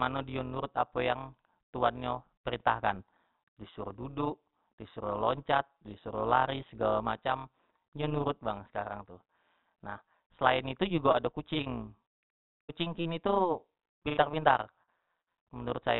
mano dio nurut apo yang tuannyo perintahkan, disuruh duduk, disuruh loncat disuruh lari segalo macam nyo nurut bang sekarang tu, nah selain itu jugo ado kucing. kucing kini tu pintar-pintar menurut sayo,